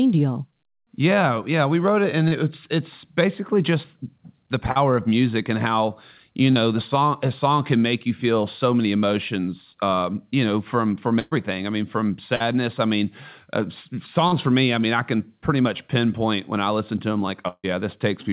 mean to y'all? Yeah, yeah, we wrote it, and it's it's basically just the power of music and how you know the song a song can make you feel so many emotions um, you know from from everything i mean from sadness i mean uh, s- songs for me i mean i can pretty much pinpoint when i listen to them like yeah this takes me